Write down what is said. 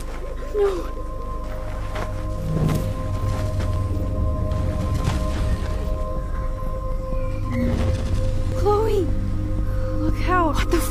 What the